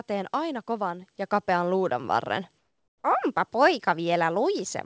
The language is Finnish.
käteen aina kovan ja kapean luudan varren. Onpa poika vielä luiseva,